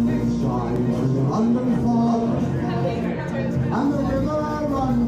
in the London fog And the river run